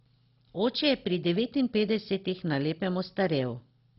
Oče je pri devetinpetdesetih na lepem ostarel.